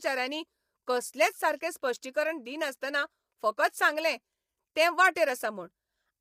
कर्मचाऱ्यांनी कसलेंच सारकें स्पश्टीकरण दिनासतना फकत सांगले, तें वाटेर आसा म्हूण.